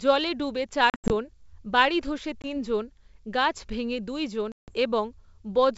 জলে ডুবে চারজন, বাড়ি ধসে তিনজন, গাছ ভেঙে দুইজন এবং